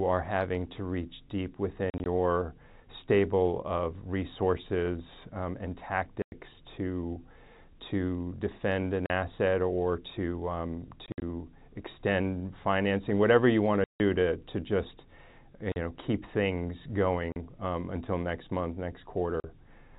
are having to reach deep within your stable of resources um, and tactics to to defend an asset or to um, to extend financing, whatever you want to do to to just you know keep things going um, until next month, next quarter.